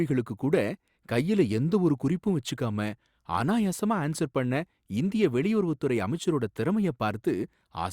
கேள்விகளுக்கு கூட கையில எந்த ஒரு குறிப்பும் வச்சுக்காம அனாயாசமா ஆன்சர் பண்ண இந்திய வெளியுறவுத்துறை அமைச்சரோட திறமைய பார்த்து